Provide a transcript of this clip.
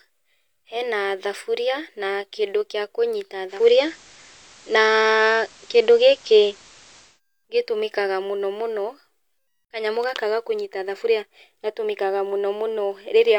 hena thaburia, na kĩndũ kĩa kũnyita thaburia, na kĩndũ gĩkĩ gĩtũmĩkaga mũno mũno, kanyamũ gaka ga kũnyita thaburia gatũmĩkaga mũno mũno rĩrĩa